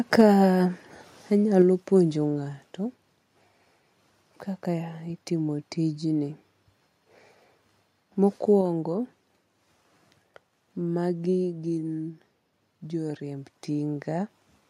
Kaka anyalo puonjo ng'ato kaka itimo tijni. Mokwongo magi gin jo riemb tinga.